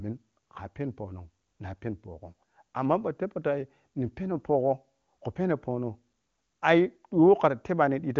domin kha pɛni pohkne na pɛni pohghom amma ɓou tebpou tah ni pɛno pohgho khu pɛno pohno aiwo khara tebani dita